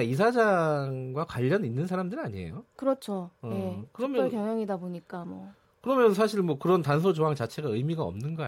이사장과 관련 있는 사람들 아니에요? 그렇죠. 어, 네. 그러면 경영이다 보니까 뭐. 그러면 사실 뭐 그런 단서 조항 자체가 의미가 없는 거